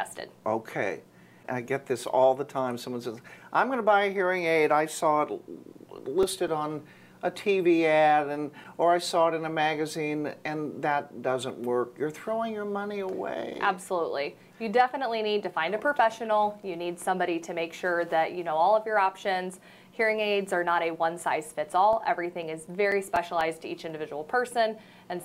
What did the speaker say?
tested. Okay. I get this all the time. Someone says, I'm going to buy a hearing aid. I saw it listed on a TV ad and or I saw it in a magazine and that doesn't work. You're throwing your money away. Absolutely. You definitely need to find a professional. You need somebody to make sure that you know all of your options. Hearing aids are not a one size fits all. Everything is very specialized to each individual person and